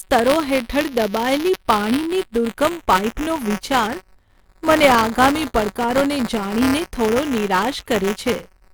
સ્તરો હેઠળ દબાયેલી પાણીની દુર્ગમ પાઈપનો વિચાર મને આગામી પડકારોને જાણીને થોડો નિરાશ કરે છે.